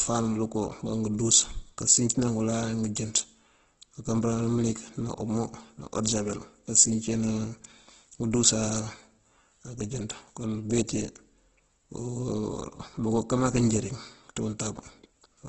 ţënko ŋal ngëndu kacincëna ngël angënjënţ. Bëngëmbëlin mëlik ná odësabel ná omo kasicëna ngëndusa angënjënţ. Kon bëweeti boko ká mak injëriñ ţí untab.